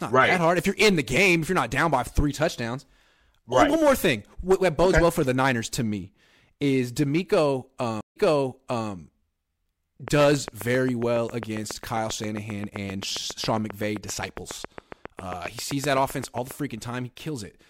not right. that hard. If you're in the game, if you're not down by three touchdowns. Right. One more thing that bodes okay. well for the Niners to me is DeMeco um, does very well against Kyle Shanahan and Sean McVay disciples. Uh, he sees that offense all the freaking time. He kills it.